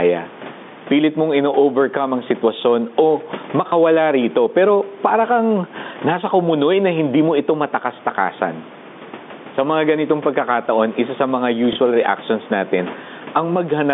Pilit mong ino-overcome ang sitwasyon o makawala rito. Pero para kang nasa kumunoy na hindi mo ito matakas-takasan. Sa mga ganitong pagkakataon, isa sa mga usual reactions natin ang maghanap